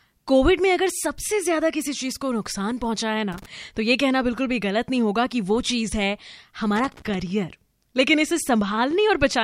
Covid में अगर सबसे ज़्यादा किसी चीज़ को नुकसान पहुंचा है ना तो ये कहना बिल्कुल भी गलत नहीं होगा कि वो चीज़ है हमारा करियर लेकिन इसे संभालने और बचाने